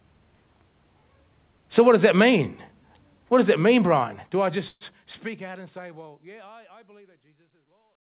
So what does that mean? What does that mean, Brian? Do I just speak out and say, well, yeah, I, I believe that Jesus is Lord?